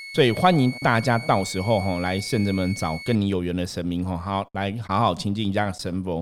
所以欢迎大家到时候哈来圣人们找跟你有缘的神明，哈好来好好亲近一下神佛。